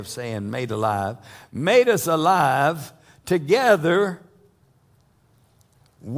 of saying made alive, made us alive together